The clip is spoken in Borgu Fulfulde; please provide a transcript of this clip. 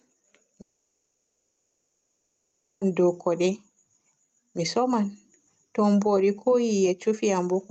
ɗo koode mi sooman, to boode ko yiye cuufi am bo ko